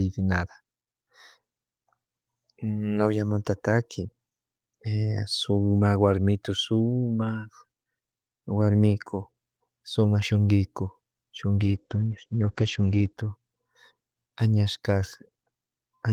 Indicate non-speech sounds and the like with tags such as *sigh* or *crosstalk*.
nada. Noviamuntaki *hesitation* sumak warmiku sumak warmiku sumak shunkiku shunkitu ñuka shunkitu añashkita